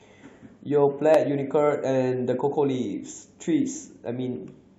Yoplait Unicurd and The Cocoa Leaves Trees I mean